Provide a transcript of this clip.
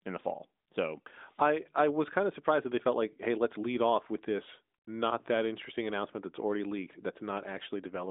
in the fall. So I I was kind of surprised that they felt like, hey, let's lead off with this not that interesting announcement that's already leaked that's not actually developer